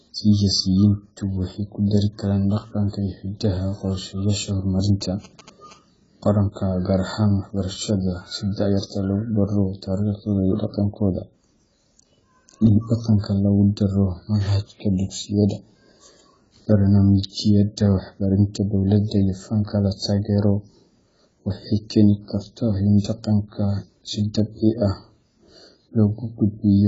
siyaasiyiintu waxay ku dari karaan dhaqanka iyo hidaha qorshayaasha horumarinta qaranka, gaar ahaan waxbarashada, si da'yarta loogu baro taariikhdooda iyo dhaqankooda. In dhaqanka lagu daro manhajka dugsiyada, barnaamijyada warbaahinta dowladda, iyo fanka la taageero, waxay keeni kartaa in dhaqanka si dabiici ah loogu gudbiyo.